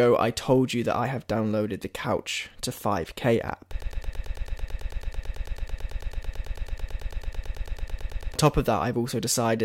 ago, I told you that I have downloaded the Couch to 5K app, top of that, I've also decided